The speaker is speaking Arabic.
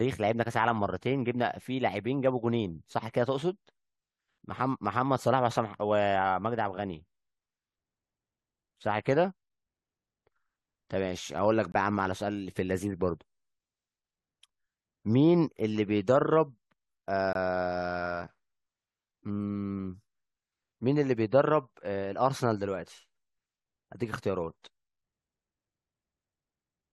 التاريخ لعبنا كأس عالم مرتين جبنا فيه لاعبين جابوا جونين صح كده تقصد محمد محمد صلاح وعصام ح- ومجدي عبد الغني صح كده طب ماشي هقول لك بقى يا عم على سؤال في اللذيذ برضو مين اللي بيدرب آه... مم... مين اللي بيدرب آه... الارسنال دلوقتي هديك اختيارات